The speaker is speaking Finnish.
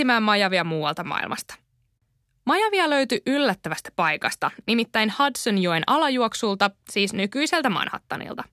majavia muualta maailmasta. Majavia löytyi yllättävästä paikasta, nimittäin Hudsonjoen alajuoksulta, siis nykyiseltä Manhattanilta –